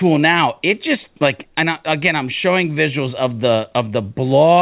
tool now, it just like and I, again, I'm showing visuals of the of the blog